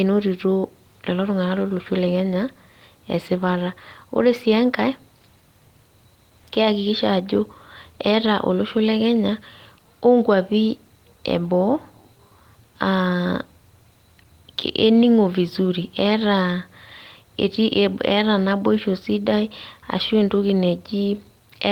enotito lelo tunganak lolosho le kenya esipata ore si enkae keakikisha ajo keata olosho le kenya okwapi eboo eh keningo vizuri keata etii keata naboisho sidai ashu entoki naaji